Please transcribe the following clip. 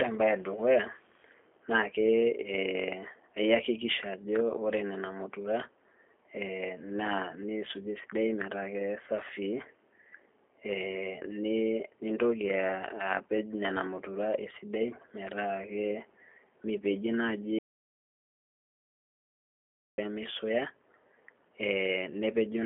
embaye edukuya naake eh iyakikisha ajo ore nena mutura eh naa niisuj esidai metaa kesafii eh ni nintoki uh apej nena mutura esidai metaa ke mipejie naaji pemeisuya eh nepejo